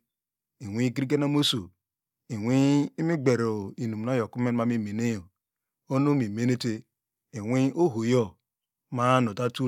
i wigiri eogenom oso inwi imigber inumiyo oyo okumen nu me abo meneiyo oho nu mimete inuwi ohoyigo ma- a nu ota